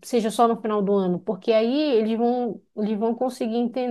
seja só no final do ano, porque aí eles vão, eles vão conseguir entender